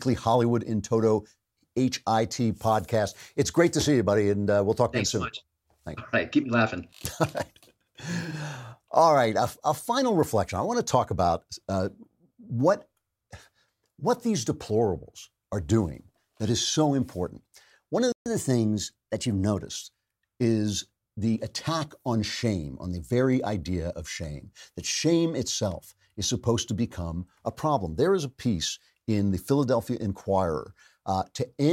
Hollywood in Toto HIT podcast. It's great to see you, buddy, and uh, we'll talk Thanks again soon. So much. Thanks. All right, keep me laughing. All right. All right, a, a final reflection. I want to talk about uh, what what these deplorables are doing that is so important. One of the things that you've noticed is the attack on shame, on the very idea of shame, that shame itself is supposed to become a problem. There is a piece in the Philadelphia Inquirer uh, to